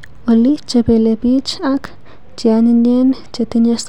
Olly chepelepich ak cheanyinyen chetinye